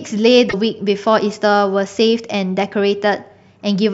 eggs laid week before Easter were saved and decorated and given